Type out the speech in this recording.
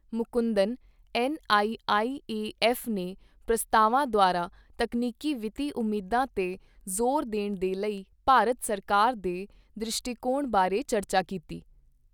Mukundan, NIIAF ਨੇ ਪ੍ਰਸਤਾਵਾਂ ਦੁਆਰਾ ਤਕਨੀਕੀ ਵਿੱਤੀ ਉਮੀਦਾਂ ਤੇ ਜ਼ੋਰ ਦੇਣ ਦੇ ਲਈ ਭਾਰਤ ਸਰਕਾਰ ਦੇ ਦ੍ਰਿਸ਼ਟੀਕੋਣ ਬਾਰੇ ਚਰਚਾ ਕੀਤੀ।